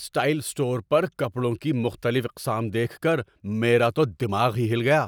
Style store پر کپڑوں کی مختلف اقسام دیکھ کر میرا تو دماغ ہی ہل گیا!